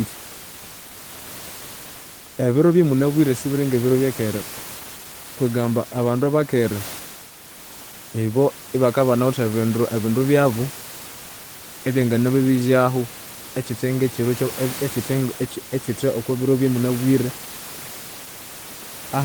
Ebiro ebyamunabwire sibiri ngebiro byakera. Kwegamba abandu abakera ibo ibakabya ibanawithe ebindu byabu, ebyanganababezyahu ekyithengakya ekyithe ekyithe okwabiro ebyamunabwire.